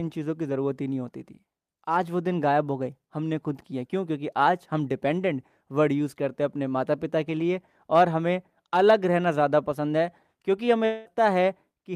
इन चीज़ों की ज़रूरत ही नहीं होती थी आज वो दिन गायब हो गए हमने खुद किया क्यों क्योंकि आज हम डिपेंडेंट वर्ड यूज़ करते हैं अपने माता पिता के लिए और हमें अलग रहना ज़्यादा पसंद है क्योंकि हमें लगता है कि